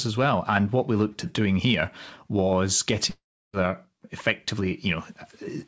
as well. And what we looked at doing here was getting together effectively, you know,